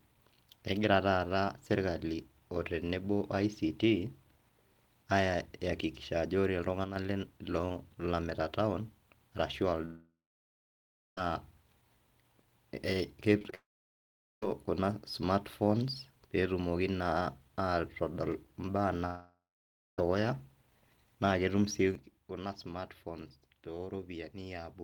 kegira taata sirkali otenebo ICT akakikisha ajo ore iltunganak loolamita taon ashuu olduka, naa kenotito kuna smartphone peetumoki naa aatodol imbaa dukuya naaketum sii kuna smartphone tooropiyiani eabori.